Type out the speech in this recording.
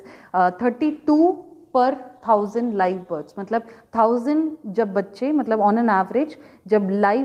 thirty two per thousand live births मतलब thousand जब बच्चे मतलब ऑन एन एवरेज जब लाइव